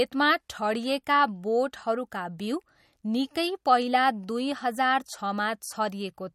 खेतमा ठडिएका बोटहरूका बिउ निकै पहिला दुई हजार छमा छरिएको